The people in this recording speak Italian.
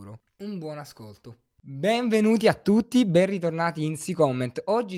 un buon ascolto. Benvenuti a tutti, ben ritornati in Sea Comment. Oggi